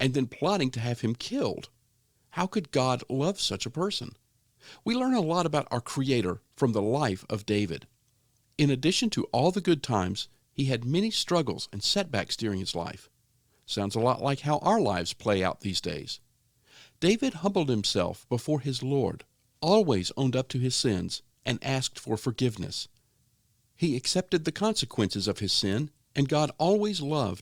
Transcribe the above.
and then plotting to have him killed. How could God love such a person? We learn a lot about our Creator from the life of David. In addition to all the good times, he had many struggles and setbacks during his life. Sounds a lot like how our lives play out these days. David humbled himself before his Lord, always owned up to his sins, and asked for forgiveness. He accepted the consequences of his sin, and God always loved